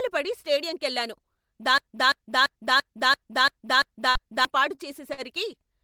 పడి స్టేడియంకెళ్ళాను, దాంతో పాడుచేసేసరికి